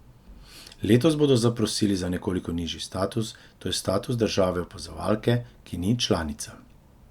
Letos bodo zaprosili za nekoliko nižji status, to je status države opazovalke, ki ni članica.